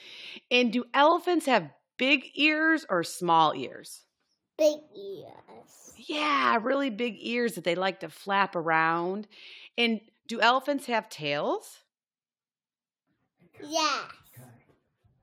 and do elephants have big ears or small ears big ears yeah really big ears that they like to flap around and do elephants have tails yes